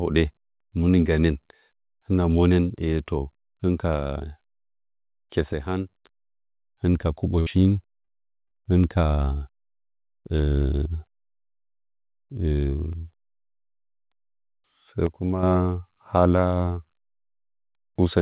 hoɗɚ mun ganɚ yee to hɨh ka kɚlɚ han hɨnka kaɓo shin hin ka sai kuma hala usɚ